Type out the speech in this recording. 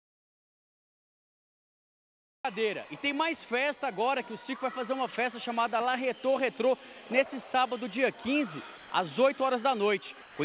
brincadeira. E tem mais festa agora que o circo vai fazer uma festa chamada La Retro Retro nesse sábado, dia 15 às 8 horas da noite. Com